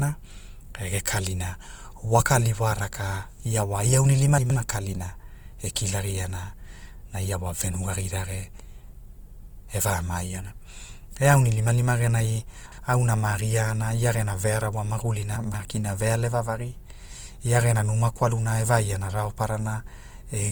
e ge kalina, wa kali wa raka ia wa ai aunilimalima kalina e kilagiana, na ia wa venugai rage, e va maaina. E aunilimalima genai auna ma giana ia gena vearawa magulina maki vealeva vagi, ia gena numa kwaluna e vaiana raoparana, e